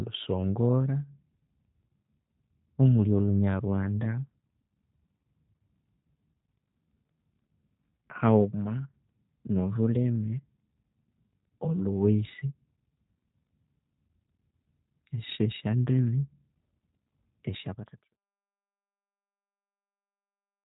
olhusongora, olhulhimi olhu nyarwanda haghuma no lhulhimi olhuwisi, esyo sya ndimi esya bathatha wethu bakakanaya ebilu binu nethu